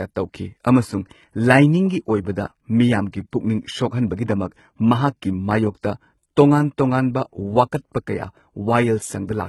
ꯇꯧꯈꯤ꯫ ꯑꯃꯁꯨꯡ ꯂꯥꯏꯅꯤꯡꯒꯤ ꯑꯣꯏꯕꯗ ꯃꯤꯌꯥꯝꯒꯤ ꯄꯨꯛꯅꯤꯡ ꯁꯣꯛꯍꯟꯕꯒꯤꯗꯃꯛ ꯃꯍꯥꯛꯀꯤ ꯃꯥꯌꯣꯛꯇ ꯇꯣꯉꯥꯟ ꯇꯣꯉꯥꯟꯕ ꯋꯥꯀꯠꯄ ꯀꯌꯥ ꯋꯥꯌꯦꯜꯁꯪꯗ